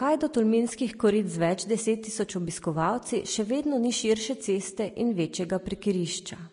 do Tolminskih korit z več deset tisoč obiskovalci še vedno ni širše ceste in večjega parkirišča?